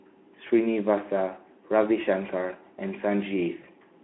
Srinivasa Ravi Shankar and Sanjeev